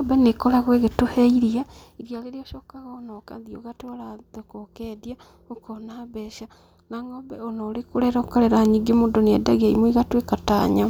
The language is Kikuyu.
nĩikoragwo igĩtuhe iria, iria rĩrĩa ũcokaga ũgathiĩ ũgatwara thoko ũkendia ũkona mbeca. Na ng'ombe ona ũrĩ kũrera ũkarera nyingĩ mũndũ nĩendagia imwe igatuĩka ta nyama.